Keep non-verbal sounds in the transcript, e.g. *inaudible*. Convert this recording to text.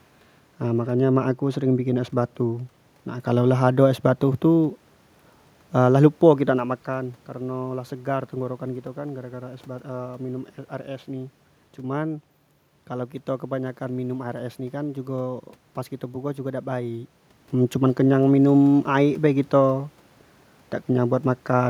mako nyo emak aku sering bikin es batu, nah kalau lah ado es batu tu *hesitation* lah lupo kito nak makan kareno lah segar tenggorkan kito kan gara-gara es *hesitation* minum aek es ni cuman kalau kito kebanyak an minum aer es ni kan jugo pas buko jugo dak baik *hesitation* cuma kenyak minum aek be kito dak kenyang buat makan.